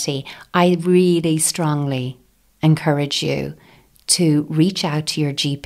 I really strongly encourage you to reach out to your GP